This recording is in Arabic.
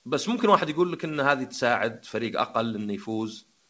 بس ممكن واحد يقول لك ان هذه تساعد فريق اقل انه يفوز